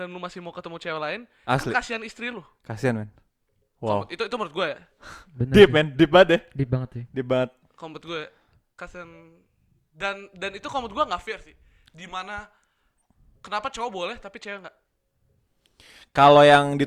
dan lu masih mau ketemu cewek lain, Asli. Kan kasihan istri lu. Kasihan, men. Wow. itu itu menurut gue ya. Bener, deep, men man. Deep banget ya. Deep banget sih. Deep banget. Kalau gue ya, kasihan dan dan itu kalau gue nggak fair sih. Dimana kenapa cowok boleh tapi cewek nggak? Kalau yang